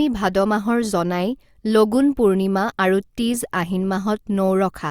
ভাদ মাহৰ জনাই লগুণ পূৰ্ণিমা আৰু তীজ আহিন মাহত নউৰখা